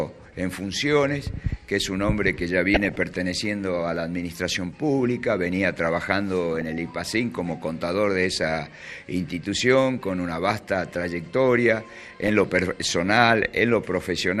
en funciones que es un hombre que ya viene perteneciendo a la administración pública, venía trabajando en el IPACIN como contador de esa institución, con una vasta trayectoria en lo personal, en lo profesional,